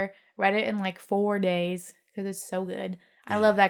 Read it in like four days because it's so good. Yeah. I love that